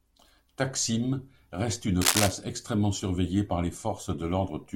Taksim reste une place extrêmement surveillée par les forces de l'ordre